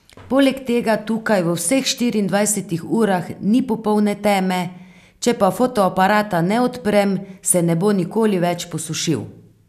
Poleg tega tukaj v vseh štiriindvajsetih urah ni popolne teme, če pa fotoaparata ne odprem, se ne bo nikoli več posušil!